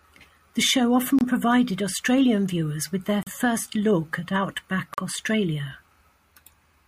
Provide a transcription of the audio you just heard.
The show often provided Australian viewers with their first look at outback Australia.